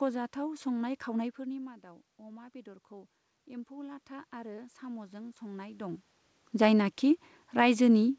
मख'जाथाव संनाय खावनायफोरनि मादाव अमा बेदरखौ एम्फौ लाथा आरो साम'जों संनाय दं, जायनाखि राज्योनि